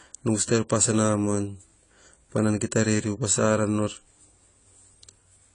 nor te pas e na moan. Panan a kita riuriu vasa ra nor.